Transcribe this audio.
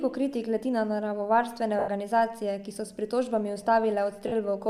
kritik leti na naravovarstvene organizacije, ki so s pritožbami ustavile odstrel volkov.